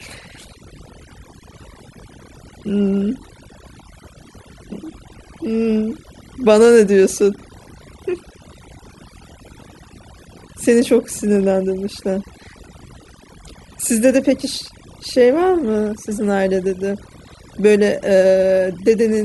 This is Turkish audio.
Hmm, hmm. Bana ne diyorsun? Seni çok sinirlendirmişler. Sizde de peki ş- şey var mı sizin ailede de böyle e, dedenin